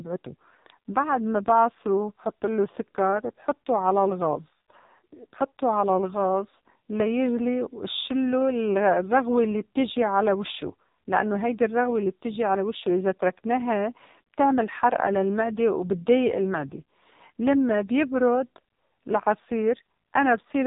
تبعته. بعد ما بعصره بحطلّو سكّر، بحطّو على الغاز بحطّو على الغاز ليغلي واشلّوا ال- الرّغوة الّي بتجي على وشّو لإنّو هيدي الرّغوة الّي بتيجي على وشّو إذا تركناها بتعمل حرقة للمعدة وبدايئ المعدة. لمّا بيبرُد العصير أنا بصير